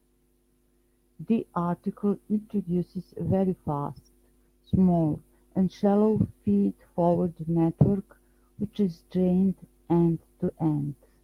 The article introduces a very fast, small, and shallow feed-forward network which is trained end-to-end.